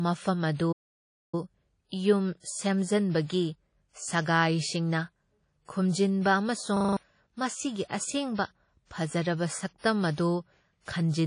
ꯃꯐꯝ ꯑꯗꯨ ꯌꯨꯝ ꯁꯦꯝꯖꯟꯕꯒꯤ ꯁꯒꯥꯏꯁꯤꯡꯅ ꯈꯨꯝꯖꯤꯟꯕ ꯑꯃꯁꯨꯡ ꯃꯁꯤꯒꯤ ꯑꯁꯦꯡꯕ ꯐꯖꯔꯕ ꯁꯛꯇꯝ ꯑꯗꯨ ꯈꯟꯖꯤꯟꯕ